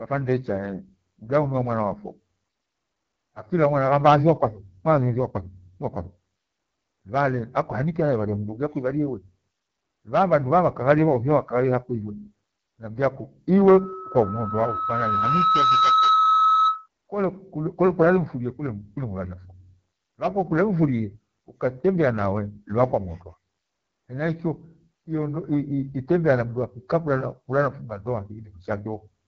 Baba ndecha mdau niwamwana wapfwo ahailaghwa mwah ai thiwakwatho, thiwakwatho lubhaha lee hanikii naibharia mndu uuni ulaibharie iwe? Lubhaha bhandu bhanghothi bhakarie tha iko ifwe iwe kwamuondodu. Haniiki aache kwapfwo? Kole kuralemfurie kule kuralemfuria kilimwibhariapfwo mira kole kulemfurie ukatemebea nawe lubhaha kwamuondoa. Henaikyo itembeana mdu wa kika kwuranamwendia thikino kicha kyo.